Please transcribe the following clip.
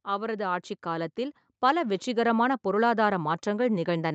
அவரது ஆட்சிக் காலத்தில் பல வெற்றிகரமான பொருளாதார மாற்றங்கள் நிகழ்ந்தன.